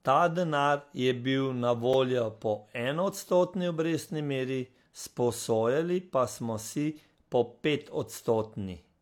Ta denar je bil na voljo po enoodstotni obrestni meri, sposojali pa smo si po petodstotni.